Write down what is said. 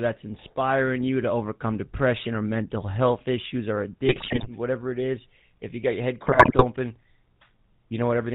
that's inspiring you to overcome depression or mental health issues or addiction, whatever it is. If you got your head cracked open, you know what, everything's